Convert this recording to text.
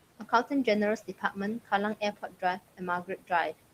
Accountant General's Department Kallang Airport Drive and Margaret Drive